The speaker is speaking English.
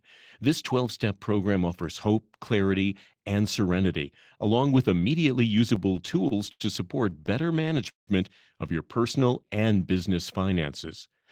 This 12 step program offers hope, clarity, and serenity, along with immediately usable tools to support better management of your personal and business finances.